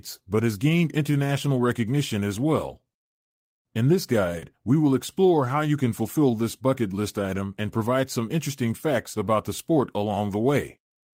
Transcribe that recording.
but has gained international recognition as well. In this guide, we will explore how you can fulfill this bucket list item and provide some interesting facts about the sport along the way.